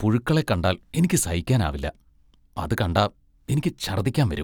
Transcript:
പുഴുക്കളെ കണ്ടാൽ എനിക്ക് സഹിക്കാനാവില്ല, അത് കണ്ടാ എനിക്ക് ഛർദ്ദിക്കാൻ വരും.